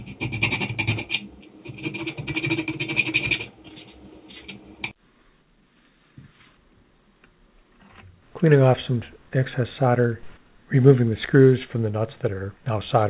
Cleaning off some excess solder removing the screws from the nuts that are now soldered